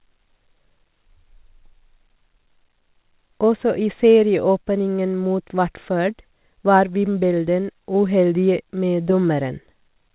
Også i serieåpningen mot Watford var Wimbledon uheldige med dommeren.